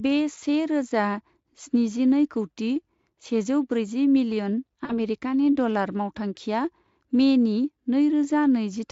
बे से रोजा स्निजिनै कौटि, सेजौ ब्रैजि मिलियन आमेरिकानि डलार मावथांखिआ मेनि नैरोजा नैजिथाम